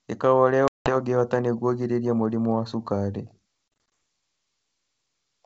Ĩka ũrĩa ũngĩhota nĩguo ũgirĩrĩrie mũrimũ wa cukari.